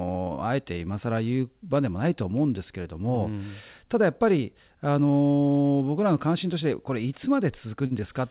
のあえて今更言う場でもないと思うんですけれども、うん、ただやっぱり、あの僕らの関心としてこれいつまで続くんですかっ